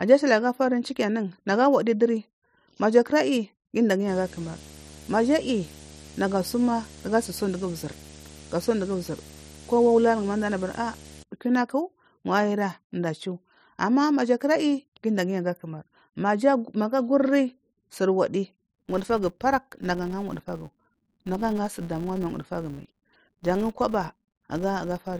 naja ashili aga farim ciki anun nagu awaduri maja kiva ayi giyi inda diyi aga kumar. Maja ayi nagu asuma ga asi suwu dugu zuru kowa ngu ularin ngu ma kiyu ku mdu ediu ama muja kira ayi gi dagiyi aya kumar maja magu aguri siri wadi wufufagu paraku na anya wudufagu nagu anga sun da nuwu ari ungufagu jan kobo aga farin